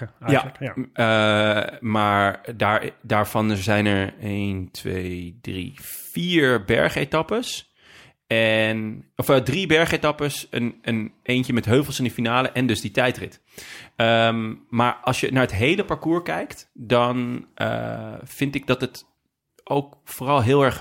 eigenlijk. Ja, eh, maar daar, daarvan zijn er 1, 2, 3, 4 bergetappes. En, of eh, drie bergetappes, een, een eentje met heuvels in de finale en dus die tijdrit. Ehm, maar als je naar het hele parcours kijkt, dan vind ik dat het ook vooral heel erg